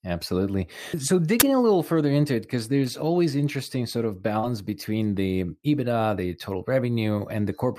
Absolutely. So digging a little further into it, because there's always interesting sort of balance between the EBITDA, the total revenue, and the corporate